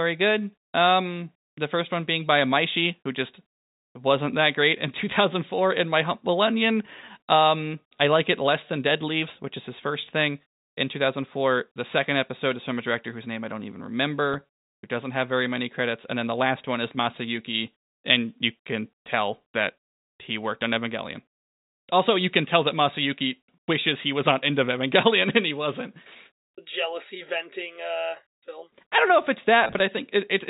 very good. Um, the first one being by Imaishi, who just wasn't that great in 2004 in my humble onion. Um, I like it less than Dead Leaves, which is his first thing in 2004. The second episode is from a director whose name I don't even remember, who doesn't have very many credits, and then the last one is Masayuki, and you can tell that he worked on Evangelion. Also, you can tell that Masayuki wishes he was on End of Evangelion and he wasn't. Jealousy venting uh, film. I don't know if it's that, but I think it, it